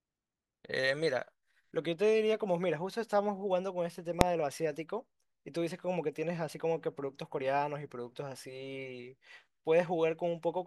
Eh, mira, lo que yo te diría como, mira, justo estamos jugando con este tema de lo asiático y tú dices como que tienes así como que productos coreanos y productos así, puedes jugar con un poco